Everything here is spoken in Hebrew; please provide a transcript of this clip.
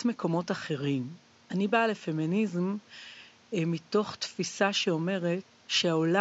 מקומות אחרים. אני באה לפמיניזם אה, מתוך תפיסה שאומרת שהעולם